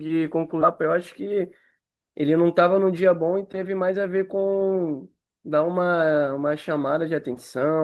concluir etapa. Eu acho que ele não estava num dia bom e teve mais a ver com dar uma, uma chamada de atenção,